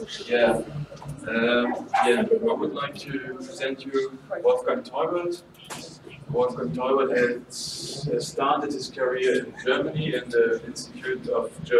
Yeah. Um, yeah, I would like to present you Wolfgang Teubert. Wolfgang Teubert had started his career in Germany in the Institute of